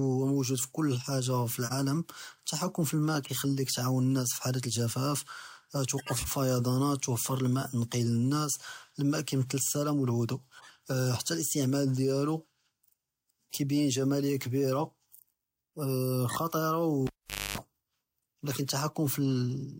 ווהו ווג׳וד כל חאג׳ה פעלעלם, אלתחתכם פעלמאא' כיכלאכ תעאוון אלנאס פי חאלת אלג׳פאף ותועקף אלפיاذاנת ותוופיר אלמאא' נקי לנאס, אלמאא' כימתאיל אלסלאם ואלהדוא חתא אלאיסטעמל דיאלוה כייבין ג׳מעליה כבירה חתירה וסריעה, לקין אלתחתכם